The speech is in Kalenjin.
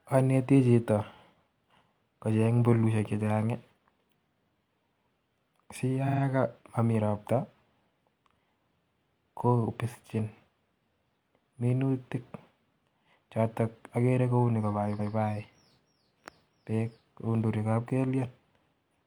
anetii chito kocheng mbulushek chechang ii. siyamami ropta kopischin minutikchotok agere kuni kopaipai .pek kopune kapkelyen